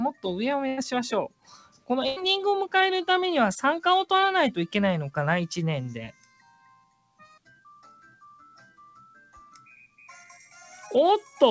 もっと上を目指しましょうこのエンディングを迎えるためには3冠を取らないといけないのかな1年でおっと